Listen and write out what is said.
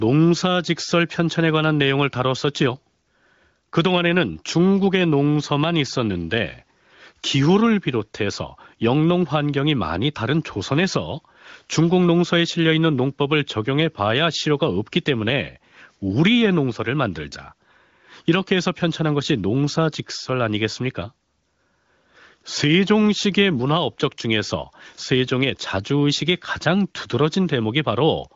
농사 직설 편찬에 관한 내용을 다뤘었지요. 그동안에는 중국의 농서만 있었는데 기후를 비롯해서 영농 환경이 많이 다른 조선에서 중국 농서에 실려 있는 농법을 적용해 봐야 실효가 없기 때문에 우리의 농서를 만들자. 이렇게 해서 편찬한 것이 농사직설 아니겠습니까? 세종식의 문화 업적 중에서 세종의 자주의식이 가장 두드러진 대목이 바로